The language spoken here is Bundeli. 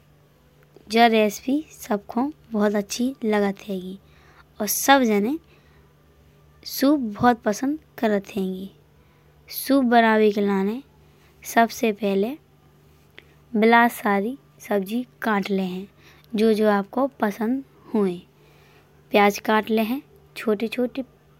जा रेसिपी सबको बहुत अच्छी लागत हाइन गे। और सब जाने सूप बहुत पसंद करत हाइन गा। सूप बनाबे के लाईन सबसे पहले बिलात्सरी सब्जी काट लायेन। जो जो आपको पसंद होये प्याज काट लायेन छोटे छोटे